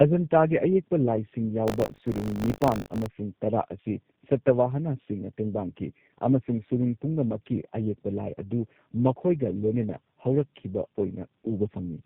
ꯑꯖꯥꯟꯇꯥꯒꯤ ꯑꯌꯦꯛꯄ ꯂꯥꯏꯁꯤꯡ ꯌꯥꯎꯕ, ꯁꯨꯔꯨꯡ ꯅꯤꯄꯥꯟ ꯑꯃꯁꯨꯡ ꯇꯔꯥ ꯑꯁꯤ ꯁꯇꯋꯥꯍꯥꯅꯥꯁꯤꯡꯅ ꯇꯦꯡꯕꯥꯡꯈꯤ꯫ ꯑꯃꯁꯨꯡ ꯁꯨꯔꯨꯡ ꯄꯨꯝꯅꯃꯛꯀꯤ ꯑꯌꯦꯛꯄ ꯂꯥꯏ ꯑꯗꯨ ꯃꯈꯣꯏꯒ ꯂꯣꯏꯅꯅ ꯍꯧꯔꯛꯈꯤꯕ ꯑꯣꯏꯅ ꯎꯕ ꯐꯪꯉꯤ꯫